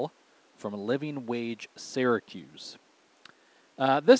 from Living Wage Syracuse. Uh, this